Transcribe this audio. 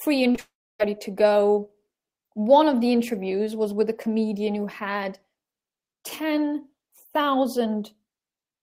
three interviews ready to go one of the interviews was with a comedian who had 10,000